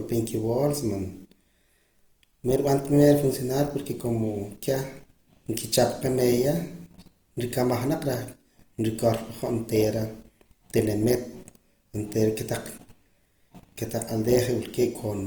pan kibolsa man man rib'anta mero funcionar porque keh nkichap qa meeya rikamaj naq reh rikoorpaja oontera tinimiit oontera kotaq kotaq aldea kiwii' ko